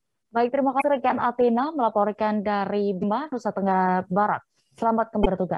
Baik, terima kasih rekan Athena melaporkan dari Bima Nusa Tenggara Barat. Selamat kembali bertugas.